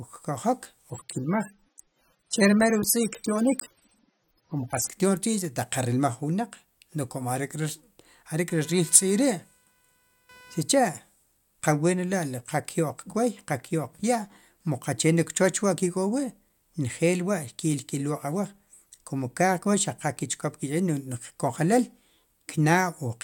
kuj kka'jok uj kilmaj chermal re wu tz'i' ktionik kumu katz ktio'n ri tz'i' taq qa rilmaj jun wnaq nuj komo are' k'riril tz'i' ri' sicha' qa wuen rila' la qa kyo'q kwey qa kyo'q kya' mu qache lo kchoch wa ki' k'oob' wi' nejel wa' ki'l kiloq' ke awaj komu kaaj ki wa' xaq qa ki chkop nu'j konjelil kna' wu